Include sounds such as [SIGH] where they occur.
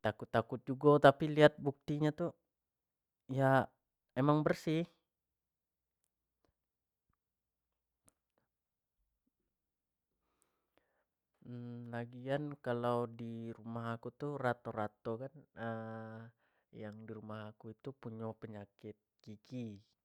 takut-takut jugo tapi lihat bukti nyo tu ya emang bersih [HESITATION] lagian kaau di rumah aku tu rato-rato kan punyo penyakit gigi,